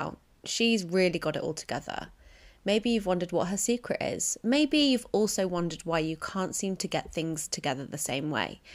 she's really got it all together? Maybe you've wondered what her secret is. Maybe you've also wondered why you can't seem to get things together the same way.